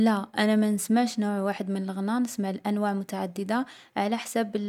لا، أنا ما نسمعش نوع واحد من الغنا نسمع لأنواع متعددة على حساب الـ